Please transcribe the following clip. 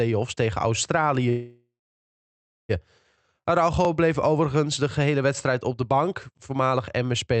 play-offs tegen Australië. Araujo bleef overigens de gehele wedstrijd op de bank. Voormalig Emmen-speler